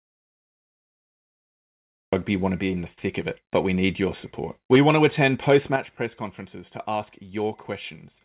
Rugby want to be in the thick of it, but we need your support. We want to attend post match press conferences to ask your questions.